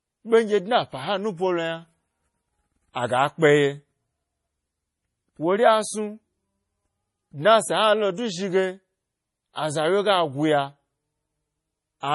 ɓe nɗye dna epa hna rubo lo yna ga kpeye woria snu dna esa hnato du zhi ye aza loye ga giula